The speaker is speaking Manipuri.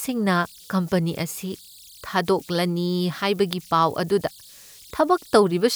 ꯀꯝꯄꯅꯤ ꯑꯁꯤ ꯊꯥꯗꯣꯛꯂꯅꯤ ꯍꯥꯏꯕꯒꯤ ꯄꯥꯎ ꯑꯗꯨꯅ ꯊꯕꯛ ꯇꯧꯔꯤꯕꯁꯤꯡꯒꯤ